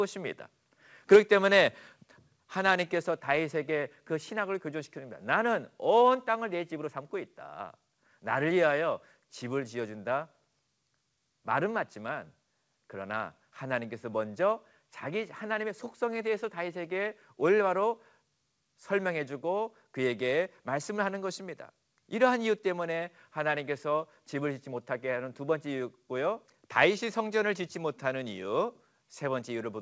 것입니다. 그렇기 때문에 하나님께서 다윗에게 그 신학을 교조시킵니다. 나는 온 땅을 내 집으로 삼고 있다. 나를 위하여 집을 지어준다. 말은 맞지만 그러나 하나님께서 먼저 자기 하나님의 속성에 대해서 다윗에게 올바로 설명해주고 그에게 말씀을 하는 것입니다. 이러한 이유 때문에 하나님께서 집을 짓지 못하게 하는 두 번째 이유고요. 다윗이 성전을 짓지 못하는 이유 세 번째 이유를